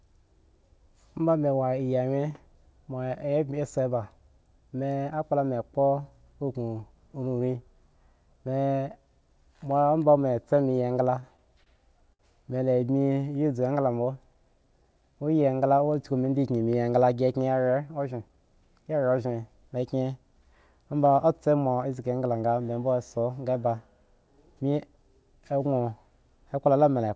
Ambe ambe wo iyeayen aykpla mu kpo aku oreri amba ma sa yi engle mila bmi zo engla mi engla mi kul mi degin mi kyen ren ozge hire oszgi mi kyen amba mo san shgi engla ga mi son ga mu ba akpla be mi la